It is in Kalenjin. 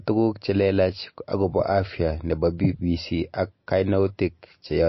tuguuk cheleelach akobo afya nebo BBC ak kainoutik che